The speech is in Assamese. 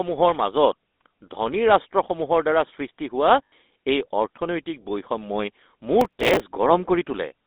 মাজত ধনী ৰাষ্ট্ৰসমূহৰ দ্বাৰা সৃষ্টি হোৱা এই অৰ্থনৈতিক বৈষম্যই মোৰ তেজ গৰম কৰি তোলে।